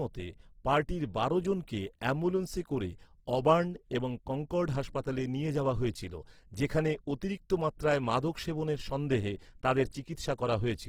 মতে, পার্টির বারো জনকে অ্যাম্বুলেন্সে করে অবার্ন এবং কনকর্ড হাসপাতালে নিয়ে যাওয়া হয়েছিল যেখানে অতিরিক্ত মাত্রায় মাদক সেবনের সন্দেহে তাদের চিকিৎসা করা হয়েছিল।